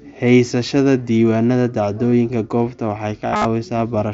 Haysashada diiwaannada dhacdooyinka goobta waxay ka caawisaa